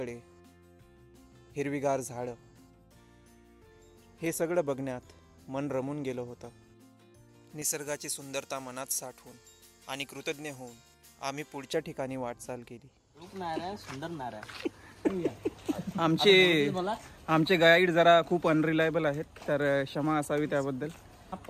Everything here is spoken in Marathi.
हिरवीगार झाडं हे सगळं बघण्यात मन रमून गेलं होतं निसर्गाची सुंदरता मनात साठवून आणि कृतज्ञ होऊन आम्ही पुढच्या ठिकाणी वाटचाल केली सुंदर नारायण आमचे आमचे गाईड जरा खूप अनरिलायबल आहेत तर क्षमा असावी त्याबद्दल